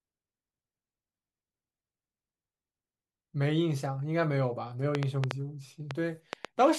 没印象，应该没有吧？没有英雄级武器。对，当